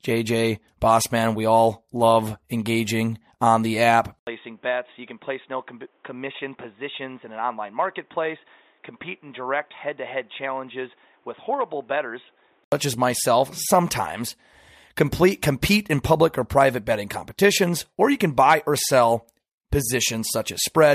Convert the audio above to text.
JJ, Bossman. We all love engaging on the app, placing bets. You can place no com- commission positions in an online marketplace, compete in direct head to head challenges with horrible betters such as myself sometimes, complete compete in public or private betting competitions, or you can buy or sell positions such as spread,